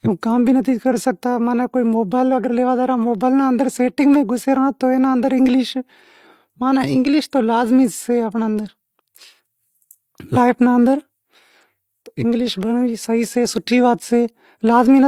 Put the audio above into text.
کام بھی نتھی کرے سگھتا، اگر موبیلا کو لیواں تو موبائیل رے اندر سیٹنگ میں گھسے رہاں تو ایئے نیں اندر انگلش ماناں تو انگلش لازمی سے آنپڑاں لائیٹ رے اندر، انگلش بھنڑواں سٹھی عادت سے صحیح سے، لازمی